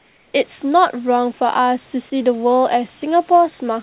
it's not wrong for us to see the world as Singapore's